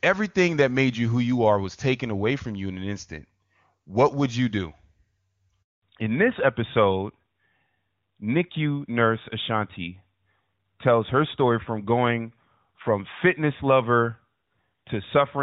everything that made you who you are was taken away from you in an instant, what would you do? In this episode, NICU nurse Ashanti tells her story from going from fitness lover to suffering